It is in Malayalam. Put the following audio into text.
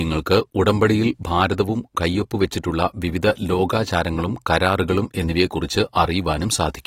നിങ്ങൾക്ക് ഉടമ്പടിയിൽ ഭാരതവും കൈഒപ്പു വെച്ചിട്ടുള്ള വിവിധ ലോകാചാരങ്ങളും കരാറുകളും എന്നിവയെ കുറിച്ച് അറിയുവാനും സാധിക്കും.